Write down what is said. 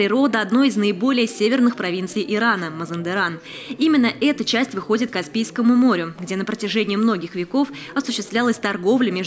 природа одной из наиболее северных провинций Ирана – Мазандеран. Именно эта часть выходит к Каспийскому морю, где на протяжении многих веков осуществлялась торговля между